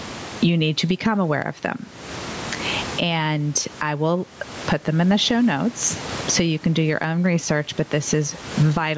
you need to become aware of them. And I will put them in the show notes so you can do your own research, but this is vitally